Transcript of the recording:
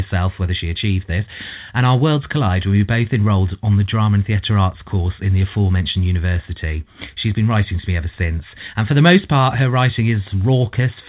yourself whether she achieved this. And our worlds collide when we both enrolled on the drama and theatre arts course in the aforementioned university. She's been writing to me ever since. And for the most part, her writing is raucous,